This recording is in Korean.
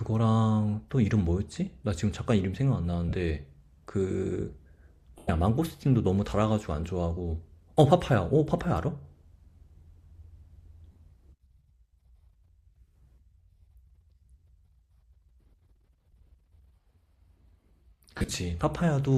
그거랑 또 이름 뭐였지? 나 지금 잠깐 이름 생각 안 나는데 그 아니야 망고스틴도 너무 달아가지고 안 좋아하고 어 파파야. 어 파파야 알아? 그치. 파파야도,